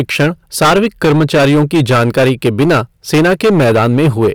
प्रशिक्षण सार्विक कर्मचारियों की जानकारी के बिना सेना के मैदान में हुए।